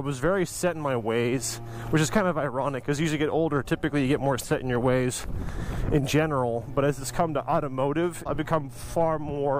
was very set in my ways, which is kind of ironic because as you get older, typically you get more set in your ways in general. But as it's come to automotive, I've become far more